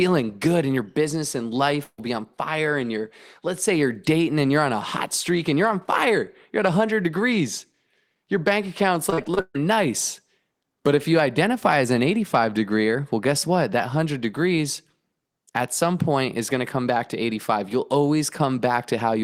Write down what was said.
feeling good and your business and life will be on fire and you're let's say you're dating and you're on a hot streak and you're on fire you're at 100 degrees your bank account's like looking nice but if you identify as an 85 degreer well guess what that 100 degrees at some point is going to come back to 85 you'll always come back to how you